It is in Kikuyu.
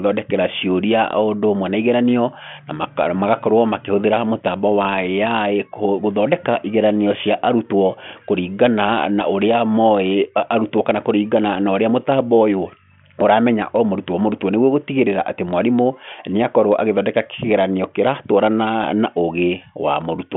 gwĩthondekera ciũria, o ũndũ ũmwe na igeranio na magakorwo makĩhũthĩra mũtambo wa AI gũthondeka igeranio cia arutwo kũringana na ũrĩa moĩ arutwo, kana kũringana na ũrĩa mũtambo ũramenya o mũrutwo o mũrutwo nĩgũo, gũtĩgĩrĩra atĩ mwarimũ nĩ akorwo agĩthondeka kĩgeranio kĩratwarana na ũgĩ wa mũrutwo.